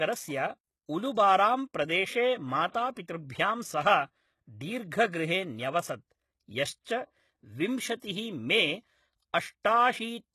उलुबाराम् प्रदेशे मातापितृभ्यां सह दीर्घगृहे न्यवसत्, यश्च विंशतिः मे